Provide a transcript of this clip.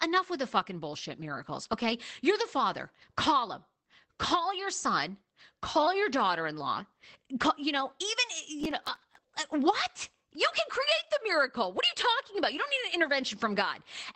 Enough with the fucking bullshit miracles, okay? You're the father. Call him. Call your son. Call your daughter in law. You know, even, you know, uh, uh what? You can create the miracle. What are you talking about? You don't need an intervention from God.